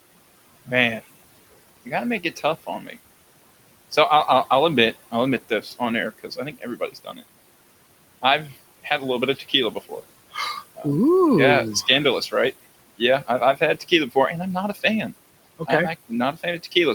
Man, you got to make it tough on me. So I'll, I'll, I'll admit, I'll admit this on air because I think everybody's done it. I've had a little bit of tequila before. Um, Ooh, yeah, scandalous, right? Yeah, I've, I've had tequila before, and I'm not a fan. Okay, I'm actually not a fan of tequila, so